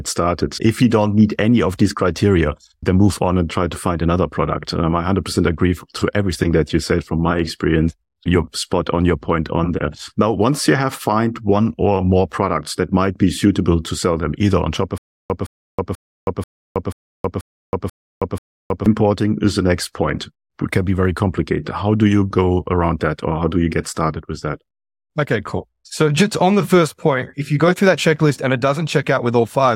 started. If you don't meet any of these criteria, then move on and try to find another product. Um, I 100% agree to everything that you said from my experience. You're spot on your point on there. Now, once you have find one or more products that might be suitable to sell them either on Shopify importing is the next point can be very complicated. How do you go around that or how do you get started with that? Okay, cool. So just on the first point, if you go through that checklist and it doesn't check out with all five,